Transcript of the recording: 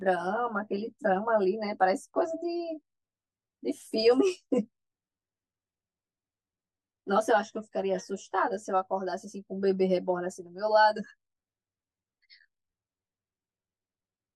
drama, aquele trama ali, né? Parece coisa de de filme. Nossa, eu acho que eu ficaria assustada se eu acordasse assim com um bebê reborn assim do meu lado.